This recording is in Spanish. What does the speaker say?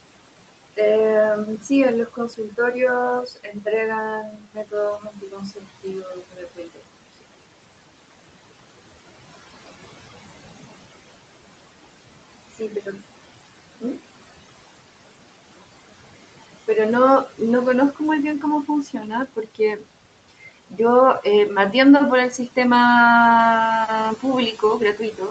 Em, sí, en los consultorios entregan métodos anticonceptivos gratuitos, sí. Sí, pero, ¿Mm? pero no, no conozco muy bien cómo funciona porque yo eh, me atiendo por el sistema público gratuito,